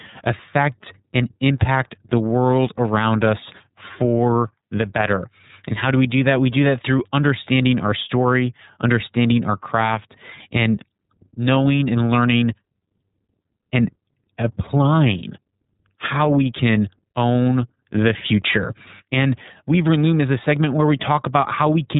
affect and impact the world around us for the better? And how do we do that? We do that through understanding our story, understanding our craft, and knowing and learning and applying how we can own the future. And Weaver and Loom is a segment where we talk about how we can